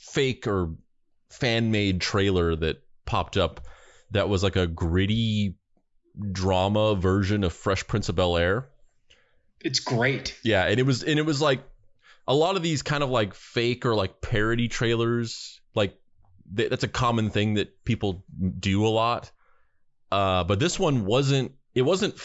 fake or fan made trailer that popped up that was like a gritty drama version of Fresh Prince of Bel Air. It's great. Yeah, and it was and it was like a lot of these kind of like fake or like parody trailers. Like th- that's a common thing that people do a lot. Uh, but this one wasn't. It wasn't